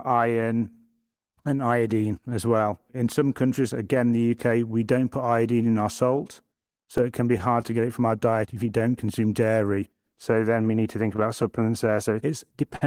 iron and iodine as well. In some countries, again, the UK, we don't put iodine in our salt. So it can be hard to get it from our diet if you don't consume dairy. So then we need to think about supplements there. So it depends